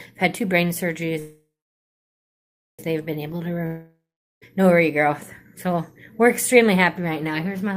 had two brain surgeries. They've been able to remove No regrowth. So we're extremely happy right now. Here's my